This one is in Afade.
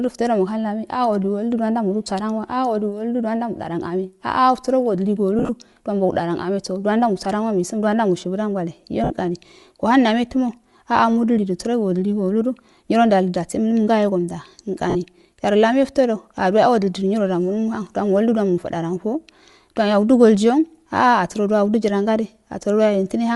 itodo muhanglame a'a wodili waludu duwanda mulu badan wa a'a wodili waludu dawanda mudada ame a'a sarowodili woludo mu dadan ameso duwanda muisadan wa meisum duwanda mushibudan gwale yoinkani muhang carme tomo a'a mudilido woludu nyiro ndalido dasu mgayo gomda əinkami aro lame dodo duwae dilidu nyiroda duwa e muhang duwan woludo duwan mufudandan fu'o duwan e yaudugal giyang a'a aba'rodo duwan yaudii girongade asəro duwae yane to nehang